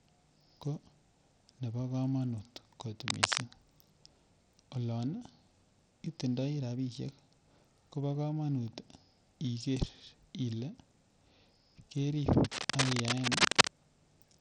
ko nebo komonut kot missing olon itindoi rabishek Kobo komonut iger ile kerib ak iyaen ii